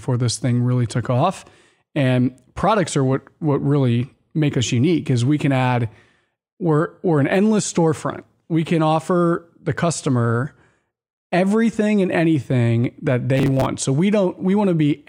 before this thing really took off and products are what what really make us unique is we can add we're we're an endless storefront we can offer the customer everything and anything that they want so we don't we want to be